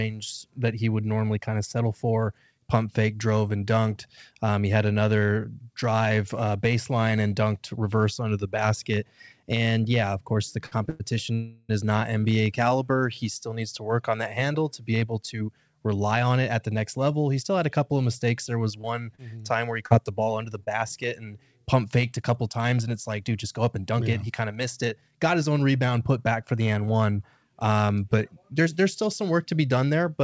range that he would normally kind of settle for pump fake, drove and dunked. Um, he had another drive uh, baseline and dunked reverse under the basket. And yeah, of course, the competition is not NBA caliber. He still needs to work on that handle to be able to rely on it at the next level. He still had a couple of mistakes. There was one mm-hmm. time where he caught the ball under the basket and pump faked a couple times. And it's like, dude, just go up and dunk yeah. it. He kind of missed it, got his own rebound, put back for the n one. Um, but there's there's still some work to be done there. But